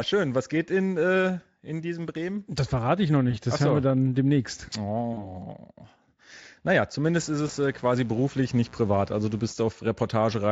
schön. Was geht in, äh, in diesem Bremen? Das verrate ich noch nicht. Das so. hören wir dann demnächst. Oh. Naja, zumindest ist es äh, quasi beruflich, nicht privat. Also du bist auf Reportagereise,